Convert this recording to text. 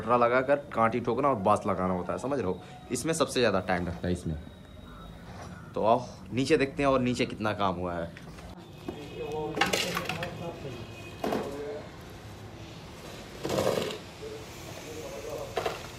पटरा लगाकर कांटी ठोकना और बांस लगाना होता है समझ रहे हो इसमें सबसे ज़्यादा टाइम लगता है इसमें तो आओ नीचे देखते हैं और नीचे कितना काम हुआ है